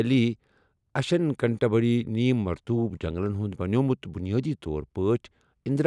ذیلی اشنکٹبندیی، نیٖم مرطوب جنگلن ہُنٛد بَنیومُت بنیٲدی طور پٲٹھۍ